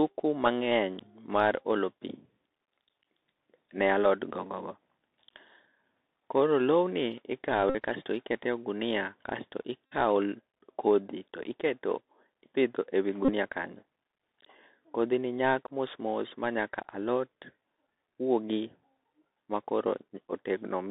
mange'ny mar olo pi ne alot gogono, koro loni ikawe kasto ikete e ogunia kasto ikawo kothi to iketo ipitho e wi gunia kanyo, kothini nyak mos mos ma nyaka alot wuogi makoro otegno